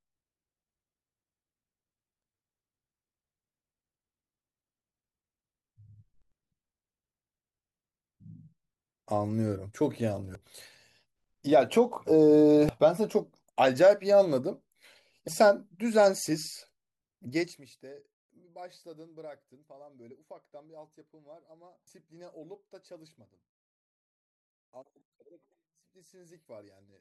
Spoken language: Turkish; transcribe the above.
Anlıyorum, çok iyi anlıyorum. Ya çok eee, ben seni çok acayip iyi anladım. sen düzensiz geçmişte başladın bıraktın falan böyle ufaktan bir altyapın var ama disipline olup da çalışmadın. Anladığım kadarıyla bir Disiplinsizlik var yani